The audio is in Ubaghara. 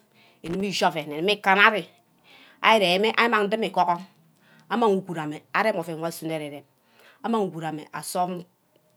inimi echi ouen, igimi ikana ari, ari rear mi meh mmi gohor amang uguru ameh arep ouen wor asuno arear-